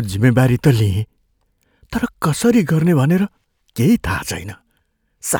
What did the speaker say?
जिम्मेवारी त लिएँ, तर कसरी गर्ने भनेर केही थाहा छैन।